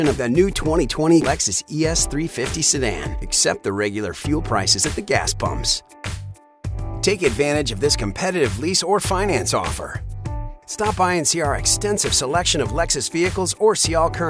of the new 2020 Lexus ES350 sedan, except the regular fuel prices at the gas pumps. Take advantage of this competitive lease or finance offer. Stop by and see our extensive selection of Lexus vehicles or see all current